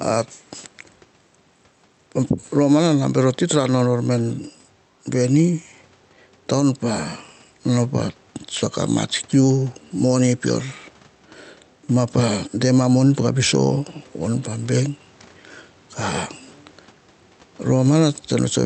Romana bero ti to, nanao nor mar veni taun, pa tsiako ma tsi kiu moni oeor de ma moni ka viso pa buak. Ka romana tsom vets voa